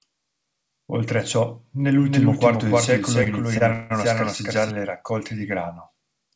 Oltre a ciò, nell'ultimo quarto di secolo iniziarono a scarseggiare le raccolte di grano.